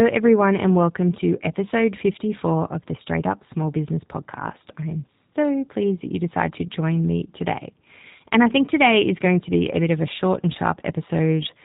everyone, and welcome to episode 54 of the Straight Up Small Business Podcast. I am so pleased that you decided to join me today. And I think today is going to be a bit of a short and sharp episode